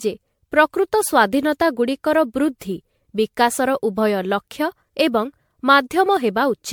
ଯେ ପ୍ରକୃତ ସ୍ୱାଧୀନତାଗୁଡ଼ିକର ବୃଦ୍ଧି ବିକାଶର ଉଭୟ ଲକ୍ଷ୍ୟ ଏବଂ ମାଧ୍ୟମ ହେବା ଉଚିତ୍